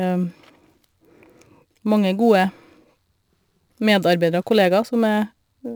mange gode medarbeidere, kollegaer, som er